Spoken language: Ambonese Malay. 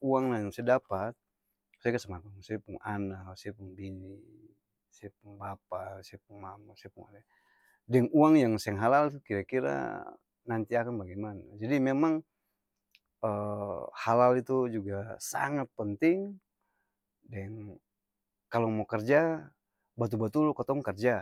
uang yang se dapat, se kase makang se pung ana, se pung bini, se pung bapa, se pung mama, se pung ade, deng uang yang seng halal tu kira-kira nanti akang bagemana? Jadi memang, halal itu juga sangaatt penting! Deng kalo mo karja, batul-batul katong karja,